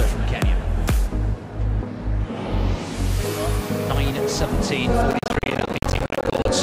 from Kenya. 9.17.43, that meeting record. So,